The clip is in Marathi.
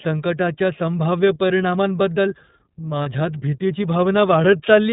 संकटाच्या संभाव्य परिणामांबद्दल माझ्यात भीतीची भावना वाढत चालली